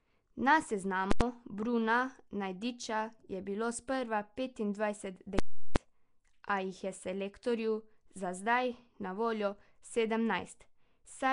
Na seznamu Bruna Najdiča je bilo sprva petindvajset deklet, a jih je selektorju za zdaj na voljo sedemnajst, saj